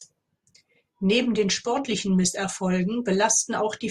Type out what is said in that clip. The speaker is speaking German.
Neben den sportlichen Misserfolgen belasten auch die